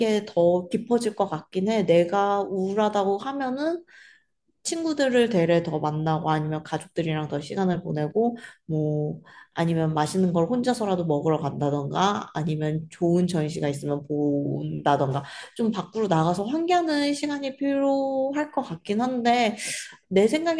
게 더 깊어질 것 같긴 해. 내가 우울하다고 하면은 친구들을 대래 더 만나고 아니면 가족들이랑 더 시간을 보내고 뭐 아니면 맛있는 걸 혼자서라도 먹으러 간다던가 아니면 좋은 전시가 있으면 본다던가 좀 밖으로 나가서 환기하는 시간이 필요할 것 같긴 한데 내 생각에는